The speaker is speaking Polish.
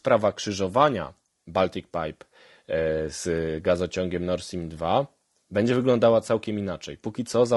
sprawa krzyżowania Baltic Pipe e, z gazociągiem Nord Stream 2 będzie wyglądała całkiem inaczej. Póki co